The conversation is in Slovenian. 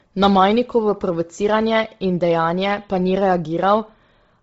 Na Majnikovo provociranje in dejanje pa ni reagiral,